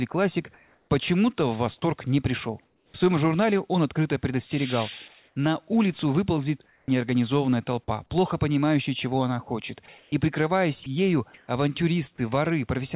писатель-классик почему-то в восторг не пришел. В своем журнале он открыто предостерегал. На улицу выползет неорганизованная толпа, плохо понимающая, чего она хочет. И прикрываясь ею, авантюристы, воры,